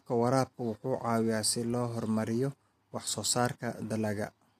Habka waraabka wuxuu caawiyaa si loo horumariyo wax soo saarka dalagga.